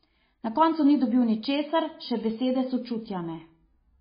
Na koncu ni dobil ničesar, še besede sočutja ne.